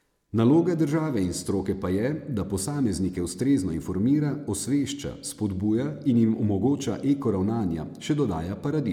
Naloga države in stroke pa je, da posameznike ustrezno informira, osvešča, spodbuja in jim omogoča eko ravnanja, še dodaja Paradiž.